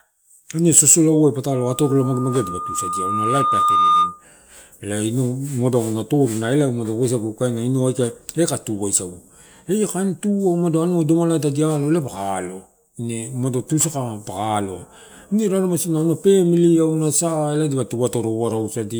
Ine sosolanai patalo atorola mage mage dipa tusadia. Umado uasagu kainnu inau aika eka tu uaisagu, eakaini tu na umado anua tadi alo elae paka alo ine umado tu sakaa paka aloa. Ine raremai sodinai anuna pemli auna saa elae dipa tu atoro uasadia